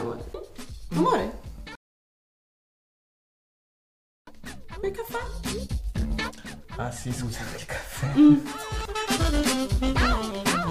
amore? Mm. Amore? Vuoi caffè? Ah sì, scusa, il caffè. Mm.